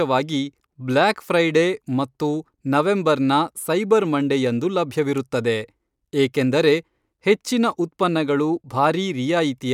ವಿಶೇಷವಾಗಿ black Friday ಮತ್ತು ನವೆಂಬರ್ನ ಸೈಬರ್ ಮಂಡೆಯಂದು ಲಭ್ಯವಿರುತ್ತದೆ, ಏಕೆಂದರೆ ಹೆಚ್ಚಿನ ಉತ್ಪನ್ನಗಳು ಭಾರಿ ರಿಯಾಯಿತಿಯಲ್ಲಿ